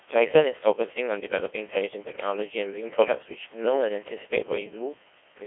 Dyson is focusing on developing intelligent technology and making products which know and anticipate what you do